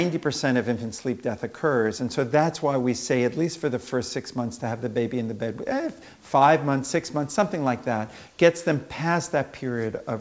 90% of infant sleep death occurs. And so that's why we say, at least for the first six months, to have the baby in the bed, eh, five months, six months, something like that, gets them past that period of